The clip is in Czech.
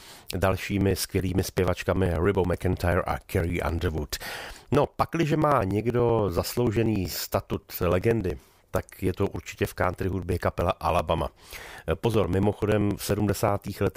dalšími skvělými zpěvačkami Ribo McIntyre a Carrie Underwood. No, pakliže má někdo zasloužený statut legendy, tak je to určitě v country hudbě kapela Alabama. Pozor, mimochodem v 70. letech